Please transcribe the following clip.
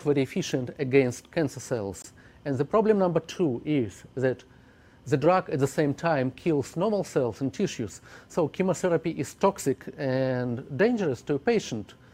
very efficient against cancer cells. And the problem number two is that the drug at the same time kills normal cells and tissues. So chemotherapy is toxic and dangerous to a patient.